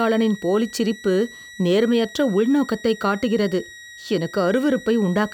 போலிச் சிரிப்பு நேர்மையற்ற உள்நோக்கத்தை காட்டுகிறது, எனக்கு அருவருப்பை